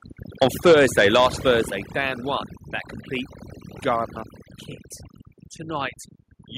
On Thursday, last Thursday, Dan won that complete Gardner kit. Tonight,